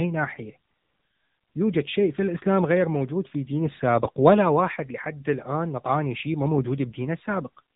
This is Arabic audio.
اي ناحيه يوجد شيء في الاسلام غير موجود في دين السابق ولا واحد لحد الان نطاني شيء ما موجود بدين السابق